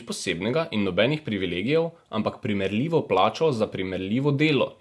posebnega in nobenih privilegijev, ampak primerljivo plačilo za primerljivo delo,